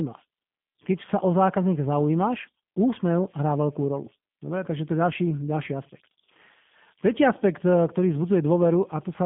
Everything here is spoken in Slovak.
Keď sa o zákazník zaujímaš, úsmev hrá veľkú rolu. Dobre, takže to je ďalší, ďalší aspekt. Tretí aspekt, e, ktorý zbudzuje dôveru, a to sa